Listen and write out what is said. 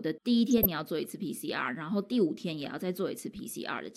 的第一天你要做一次 PCR，然后第五天也要再做一次 PCR 的检